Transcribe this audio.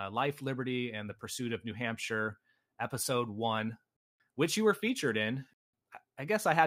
Life, Liberty, and the Pursuit of New Hampshire, episode one which you were featured in. I guess I had